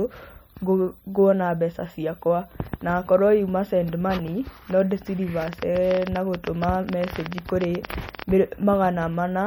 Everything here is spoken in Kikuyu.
nguona mbeca ciakwa na akorwo yuma Send Money no ndĩ ci reverse na gũtũma message kũrĩ magana mana